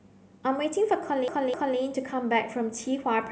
I'm waiting for Coleen to come back from Qihua